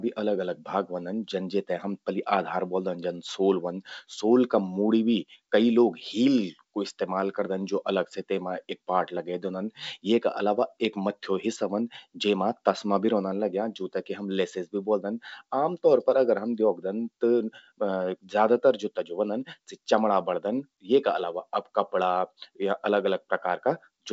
भी अलग अलग भाग व्हंदन। जन जेते हम पलि आधार ब्वोल्दन, जन सोल व्हंद। सोल का मूड़ी भी कई लोग हील कू इस्तेमाल करदन, ज्वो अलग से तेमा एक पार्ट लगै द्योंदन। येका अलावा एक मथ्यो हिस्सा व्हंद, जेमा तसमा भि रौंदन लग्यां। जूं ते कि हम लेसेज भी ब्वोल्दन। आम तौर पर अगर हम द्योखन त ज्यादातर जुत्ता ज्वो व्हंदन, सि चमड़ा बणदन। येका अलावा अब कपड़ा या अलग अलग प्रकार का